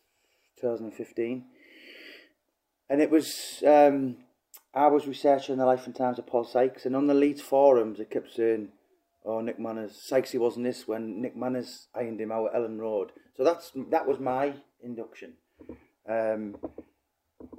2015 and it was um, I was researching the life and times of Paul Sykes, and on the Leeds forums, it kept saying, "Oh, Nick Manners, Sykes he wasn't this when Nick Manners ironed him out at Elland Road." So that's that was my induction. Um,